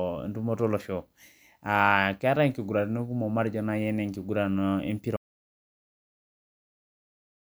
o entumoto olosho. Keetae inkiguraniti kumok matejo nai enenkiguran empira ilarikok